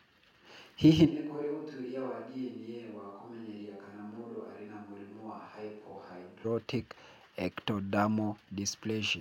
Hihi nĩ kũrĩ ũtuĩria wa DNA wa kũmenyeria kana mũndũ arĩ na mũrimũ wa hypohydrotic ectodermal dysplasia?